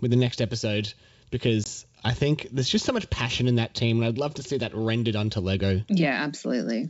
with the next episode because I think there's just so much passion in that team, and I'd love to see that rendered onto Lego. Yeah, absolutely.